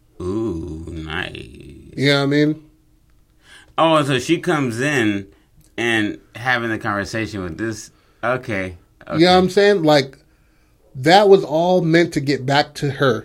Ooh, nice. You know what I mean? Oh, so she comes in and having the conversation with this. Okay. okay. You know what I'm saying? Like that was all meant to get back to her,